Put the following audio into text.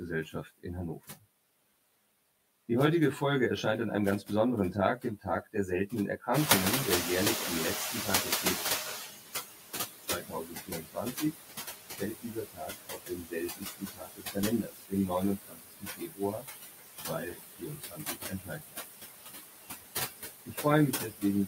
Beratungsgesellschaft in Hannover. Die heutige Folge erscheint an einem ganz besonderen Tag, dem Tag der seltenen Erkrankungen, der jährlich am letzten Tag im Februar stattfindet. 2024 fällt dieser Tag auf den seltensten Tag des Kalenders, den 29. Februar, weil 24 ein Schaltjahr ist. Ich freue mich deswegen ganz